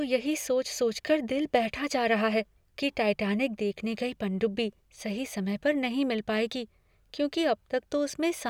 यही सोच सोचकर दिल बैठा जा रहा है कि टाइटैनिक देखने गई पनडुब्बी सही समय पर नहीं मिल पाएगी, क्योंकि अब तक तो उसमे